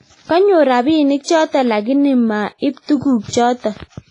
konyor rabinik choto lakini ma ib tuguk choto